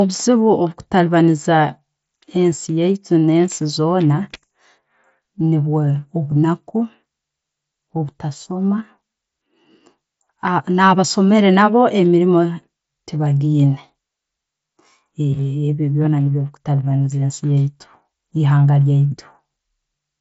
Obuziibu obukutabaniiza ensi yaitu nensi zoona, niibwe obunaaku, obutasooma. Nabasoomere naabo emiriimu tebagiine, ebyo byona niibyo ebikutabaniiza ensi yaitu, ehanga lyeittu.